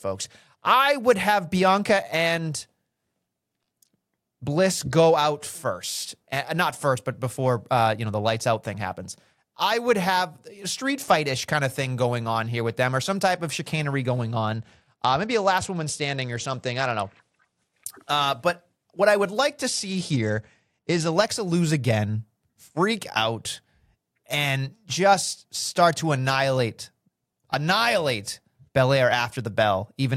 folks. I would have Bianca and Bliss go out first, uh, not first, but before uh, you know the lights out thing happens. I would have street fight-ish kind of thing going on here with them, or some type of chicanery going on. Uh, maybe a last woman standing or something. I don't know. Uh, but what I would like to see here is Alexa lose again, freak out, and just start to annihilate, annihilate Belair after the bell, even